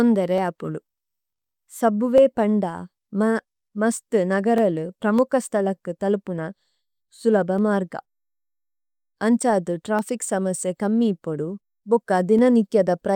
തംദരിആപ� സബവഇ പണഡാ, മാ, മസതി നഗരലി പരമഗസതലകി തലപണാ, സഉലബാ മാരഗാ, അംചാദി ടരഫികസമസി കമിയിപടി, ബ� ബഗാ ധിനനിചിയദ